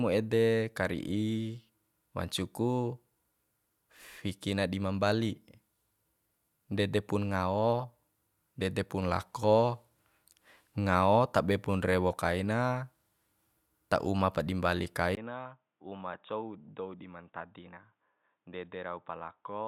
mu ede kari'i wancu ku fiki na dimambali ndede pun ngao ndede pun lako ngao tabe pun rewo kaina ta uma pa dimbali kai na uma cou dou dimantadi na ndede rau pa lako